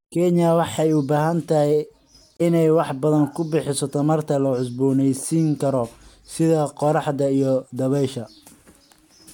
Kenya waxay u baahan tahay inay wax badan ku bixiso tamarta la cusboonaysiin karo sida qoraxda iyo dabaysha.